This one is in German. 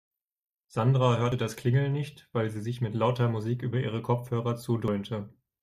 Sandra hörte das Klingeln nicht, weil sie sich mit lauter Musik über ihre Kopfhörer zudröhnte.